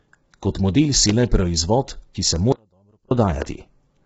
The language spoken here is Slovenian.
Kot model si le proizvod, ki se mora prodajati.